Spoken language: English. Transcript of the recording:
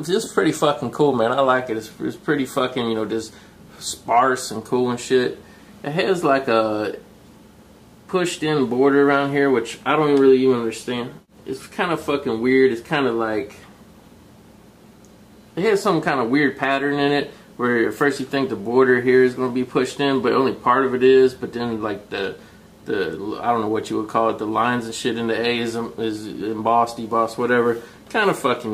it's pretty fucking cool, man. I like it. It's, it's pretty fucking, you know, just sparse and cool and shit. It has like a pushed in border around here, which I don't really even understand. It's kind of fucking weird. It's kind of like, it has some kind of weird pattern in it where at first you think the border here is going to be pushed in, but only part of it is, but then like the the I don't know what you would call it, the lines and shit in the A is, is embossed, debossed whatever. Kind of fucking